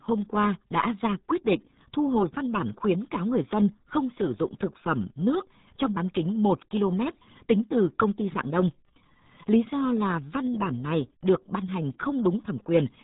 hôm qua đã ra quyết định thu hồi văn bản khuyến cáo người dân không sử dụng thực phẩm, nước trong bán kính 1 km tính từ công ty Dạng Đông. Lý do là văn bản này được ban hành không đúng thẩm quyền